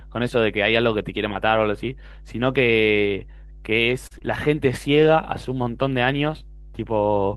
con eso de que hay algo que te quiere matar o algo así, sino que, que es la gente ciega hace un montón de años, tipo,